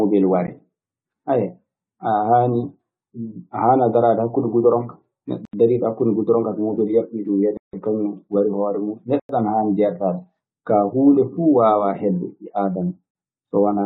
mobel ware. aɗe haani, a haanaa daraade hakkunde gitoroŋ kaa. Neɗɗo dariiɗo hakkunde gitoroŋ kaa so mobel yaɓɓii ɗun wiyete kañun wari hoore muuɗun. Neɗɗo ana haani jeertaade. Kaa, huunde fuu waawaa heɓde ɓii aadama so wanaa